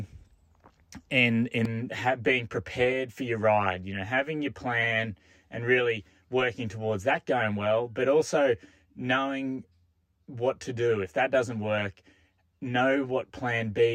and in ha- being prepared for your ride. You know, having your plan and really working towards that going well, but also knowing what to do if that doesn't work. Know what plan B,